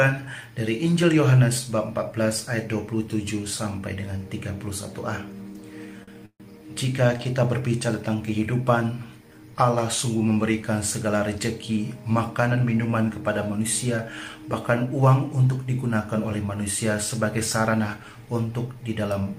dari Injil Yohanes bab 14 ayat 27 sampai dengan 31a. Jika kita berbicara tentang kehidupan, Allah sungguh memberikan segala rejeki, makanan, minuman kepada manusia, bahkan uang untuk digunakan oleh manusia sebagai sarana untuk di dalam